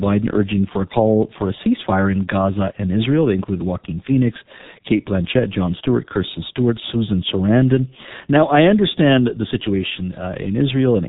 Biden urging for a call for a ceasefire in Gaza and Israel. They included Joaquin Phoenix, Cate Blanchett, Jon Stewart, Kristen Stewart, Susan Sarandon. Now, I understand the situation uh, in Israel and